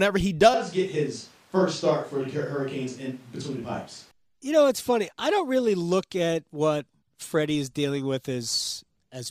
whenever he does get his first start for the Hurricanes in between the pipes? you know, it's funny. I don't really look at what Freddie is dealing with as as